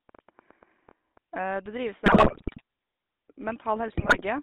Det drives av Mental Helse Norge.